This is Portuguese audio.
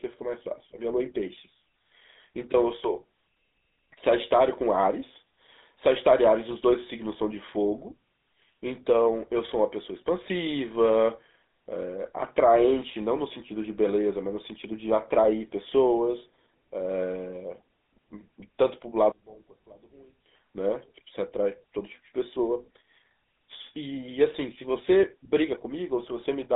porque fica mais fácil. A minha lua é em peixes. Então eu sou Sagitário com Áries. Sagitário e Áries, os dois signos são de fogo. Então eu sou uma pessoa expansiva, é, atraente, não no sentido de beleza, mas no sentido de atrair pessoas, é, tanto pro lado bom quanto pro lado ruim, né? Tipo, você atrai todo tipo de pessoa. E, assim, se você briga comigo ou se você me dá